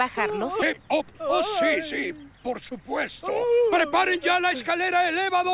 bajarlo, señor? Oh, oh, sí, sí por supuesto. ¡Preparen ya la escalera elevadora!